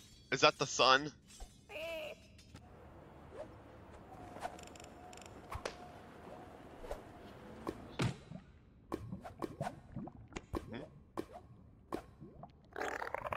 Is that the sun?